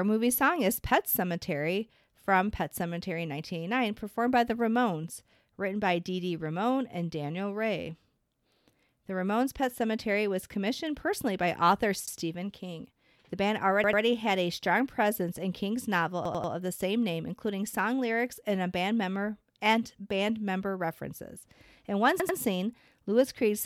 movie song is Pet Sematary from Pet Sematary 1989, performed by the Ramones, written by Dee Dee Ramone and Daniel Rey. The Ramones' Pet Sematary was commissioned personally by author Stephen King. The band already had a strong presence in King's novel of the same name, including song lyrics and a band member and band member references. In one scene, Louis Creed